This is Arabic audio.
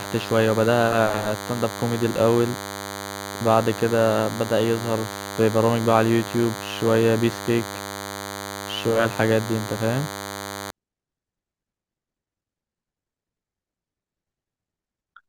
تحت شويه وبدأها ستاند اب كوميدي الاول بعد كده بدأ يظهر في برامج بقى على اليوتيوب شوية بيس كيك شوية الحاجات دي انت فاهم